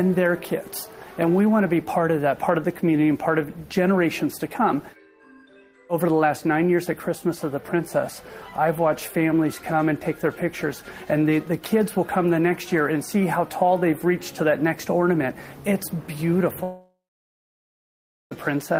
and their kids. And we want to be part of that, part of the community, and part of generations to come. Over the last nine years at Christmas of the Princess, I've watched families come and take their pictures, and the, the kids will come the next year and see how tall they've reached to that next ornament. It's beautiful. the Princess